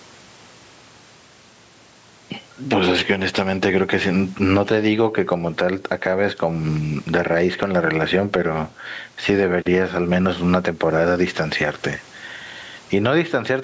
Pues es que honestamente creo que sí, no te digo que como tal acabes con, de raíz con la relación, pero sí deberías al menos una temporada distanciarte. Y no distanciarte